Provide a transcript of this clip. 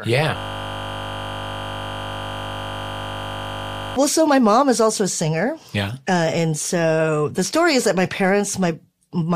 Yeah. Well, so my mom is also a singer. Yeah. Uh, and so the story is that my parents, my my